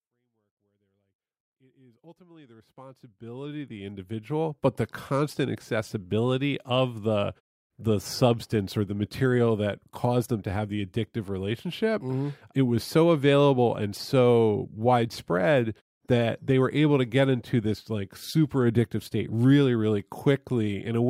framework where they're like it is ultimately the responsibility of the individual, but the constant accessibility of the the substance or the material that caused them to have the addictive relationship. Mm-hmm. It was so available and so widespread that they were able to get into this like super addictive state really, really quickly in a